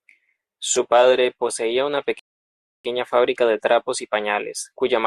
Su padre poseía una pequeña fábrica de trapos y pañales, cuya